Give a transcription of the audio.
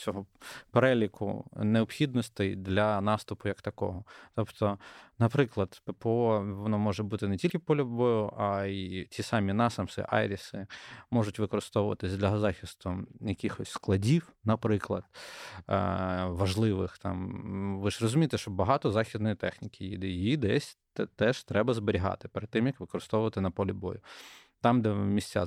цього переліку необхідностей для наступу як такого. Тобто, наприклад, ППО воно може бути не тільки поле бою, а й ті самі насамси, айріси можуть використовуватись для захисту якихось складів, наприклад, е, важливих там. Ви ж розумієте, що багато західної техніки їде, її десь. Теж треба зберігати перед тим, як використовувати на полі бою там, де місця